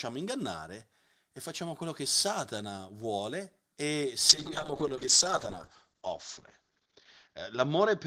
ingannare e facciamo quello che Satana vuole e seguiamo quello che Satana offre l'amore per